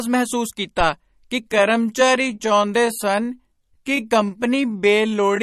ਮਹਿਸੂਸ ਕੀਤਾ ਕਿ ਕਰਮਚਾਰੀ ਚਾਹੁੰਦੇ ਸਨ ਕਿ ਕੰਪਨੀ ਬੇਲੋੜੀ